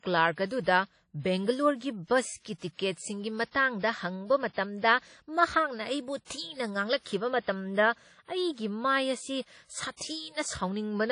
clerk ꯑꯗꯨꯗ ꯕꯦꯡꯒꯂꯣꯔꯒꯤ ꯕꯁꯀꯤ ꯇꯤꯀꯦꯠꯁꯤꯡꯒꯤ ꯃꯇꯥꯡꯗ ꯍꯪꯕ ꯃꯇꯝꯗ ꯃꯍꯥꯛꯅ ꯑꯩꯕꯨ ꯊꯤꯅ ꯉꯥꯡꯂꯛꯈꯤꯕ ꯃꯇꯝꯗ ꯑꯩꯒꯤ ꯃꯥꯏ ꯑꯁꯤ ꯁꯥꯊꯤꯅ ꯁꯥꯎꯅꯤꯡꯕꯅ